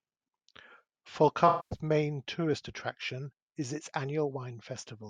Volkach's main tourist attraction is its annual wine festival.